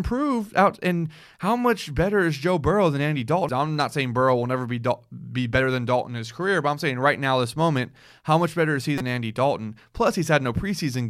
improved out. And how much better is Joe Burrow than Andy Dalton? I'm not saying Burrow will never be Dal- be better than Dalton in his career, but I'm saying right now, this moment, how much better is he than Andy Dalton? Plus, he's had no preseason